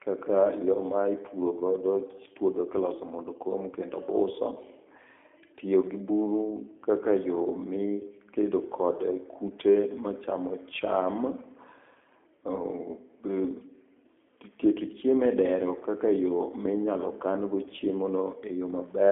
kaka iyaomae purogodo puodho kiloso mondo kom kendo buso. Tiyo gi buru kaka yo mi kedo kode kute ma chamo cham. uh Be keto chiemo e dero kaka yo minyalo kan go chiemo no e yo maber